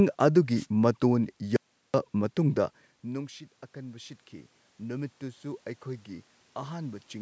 ꯑꯗꯨꯒꯤ ꯃꯇꯣꯟ ꯃꯇꯨꯡꯗ ꯅꯨꯡꯁꯤꯠ ꯑꯀꯟꯕ ꯁꯤꯠꯈꯤ ꯅꯨꯃꯤꯠꯇꯨꯁꯨ ꯑꯩꯈꯣꯏꯒꯤ ꯑꯍꯥꯟꯕ ꯆꯤꯡ